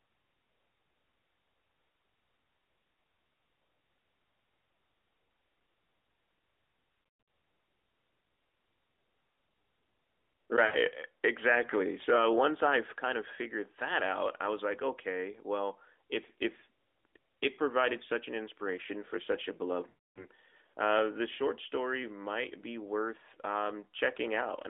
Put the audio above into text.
Right, exactly. So once I've kind of figured that out, I was like, okay, well, if if it provided such an inspiration for such a beloved Uh, the short story might be worth um, checking out, and